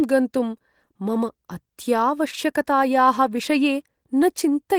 गन्तुं मम अत्यावश्यकतायाः विषये न चिन्तयति,